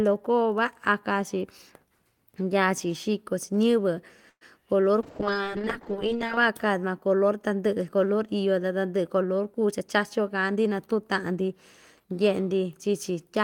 loko vaꞌa kaa‑chi ndyaa‑chi xiko‑chi ñiyɨvɨ color kuan naku ina vaꞌa kaa tuma color tandɨꞌɨ color iyo ta tandɨꞌɨ color kuu cha chachi‑yo kaꞌa‑ndi natuꞌun taꞌa‑ndi ndyeꞌe‑ndi chii‑chi